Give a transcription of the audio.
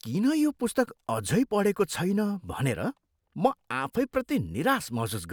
किन यो पुस्तक अझै पढेको छैन भनेर म आफैप्रति निराश महसुस